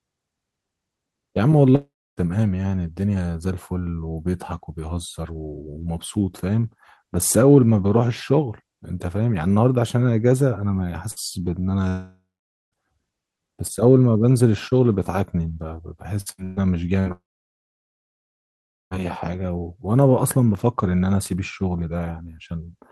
يا عم والله تمام يعني الدنيا زي الفل وبيضحك وبيهزر ومبسوط فاهم بس اول ما بروح الشغل انت فاهم يعني النهارده عشان انا اجازة انا ما حاسس بان انا بس اول ما بنزل الشغل بتعكنن ب- ب- بحس ان انا مش جامع اي حاجه و... وانا ب- اصلا بفكر ان انا اسيب الشغل ده يعني عشان